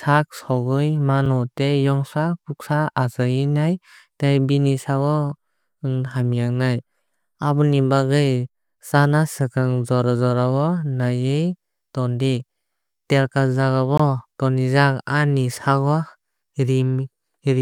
sag sogwui mano tei yongsa kuksa achaiui nai tei bini sago Hamya wngnai. Aboni bagwi chána swkang jora jora no naiwi tondi. Telkar jagao tonijak aa ni sago rimi